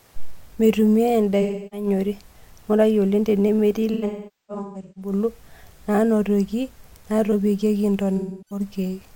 Meitumiae ndaiki naanyori; Ngurai oleng' tenemetii ilanterera loo nkaitubulu nenarokitin naitoipieeki ntona oorkiek.